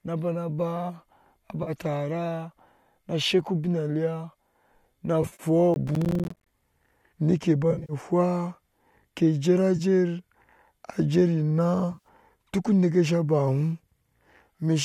na bana ba tara ashiki ubiŋleya na hwewa abu nike bana hweu kejerajer ajere eŋeh dɔɔku ni keyi sa abayom mi